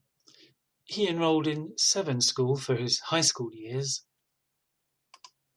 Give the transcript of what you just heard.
He enrolled in Severn School for his high school years.